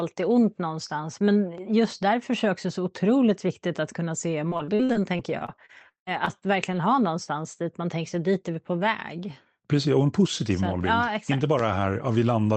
alltid ont någonstans. Men just därför är det också så otroligt viktigt att kunna se målbilden, tänker jag. Eh, att verkligen ha någonstans dit man tänker sig, dit är vi på väg. Precis, och en positiv så, målbild. Ja, Inte bara här, ja, vi landade